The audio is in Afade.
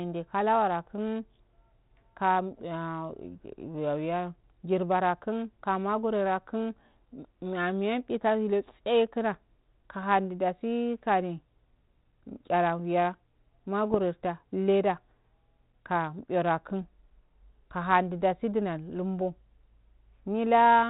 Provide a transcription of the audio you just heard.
kaluwara kun kan mbiya jirbara kun magorera kun ma miyan mbitasile tse kura kahande dasi kanenehara biya magrotu leda kan mbiyo da kun kahande dasi dunan lumbo nilaa